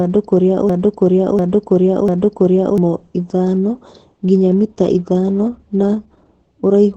ithandũkũ ithanonginya mita ithano na ũraihu